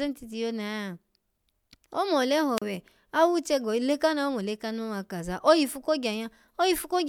yona yo? Omole howe. Awuche gole kano? Amole kanu man kaza iyifu kogya nya? Oyifu kogya